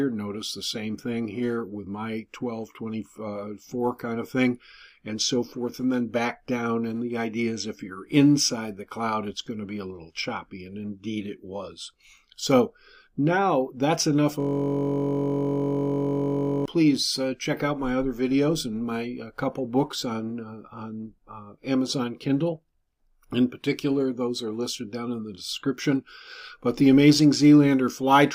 notice the same thing here with my 1224 kind of thing and so forth, and then back down. And the idea is if you're inside the cloud, it's going to be a little choppy, and indeed it was. So now, that's enough please uh, check out my other videos and my uh, couple books on, uh, on uh, Amazon Kindle. In particular, those are listed down in the description. But the Amazing Zeelander Flytrap